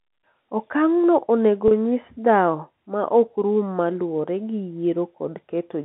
Okang'no onego onyis dhao ma ok rum ma luwore gi yiero kod keto